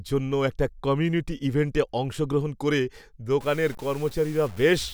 জন্য একটা কমিউনিটি ইভেন্টে অংশগ্রহণ করে দোকানের কর্মচারীরা বেশ